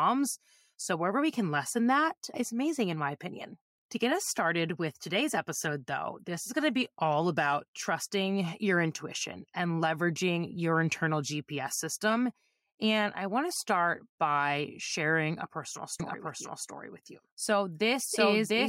moms. So wherever we can lessen that is amazing in my opinion. To get us started with today's episode, though, this is going to be all about trusting your intuition and leveraging your internal GPS system. And I want to start by sharing a personal story with you. So, this is a